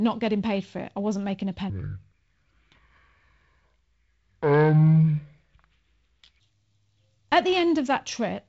not getting paid for it. I wasn't making a penny. Um, at the end of that trip,